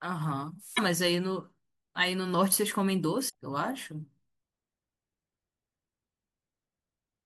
Aham. mas aí no, aí no norte vocês comem doce, Eu acho.